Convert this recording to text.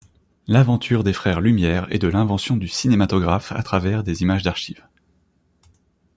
L'aventure des frères Lumière et de l'invention du cinématographe, à travers des images d'archives.